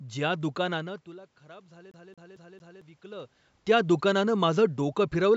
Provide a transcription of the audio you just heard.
ज्या दुकानानं तुला खराब झालेलं विकलं त्या दुकानानं माझं डोकं फिरवलंय.